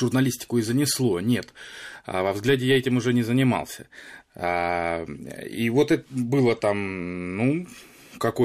журналистику и занесло, нет. А во взгляде я этим уже не занимался. А, и вот это было там, ну, какое-то